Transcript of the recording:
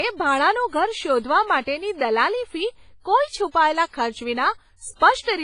ભાડાનું ઘર શોધવા માટેની દલાલી ફી કોઈ છુપાયેલા ખર્ચ વિના સ્પષ્ટ